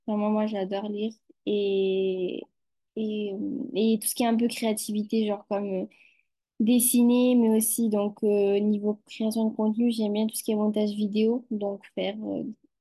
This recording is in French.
Vraiment, moi, j'adore lire. Et, et, euh, et tout ce qui est un peu créativité, genre comme euh, dessiner, mais aussi donc euh, niveau création de contenu, j'aime bien tout ce qui est montage vidéo, donc faire euh,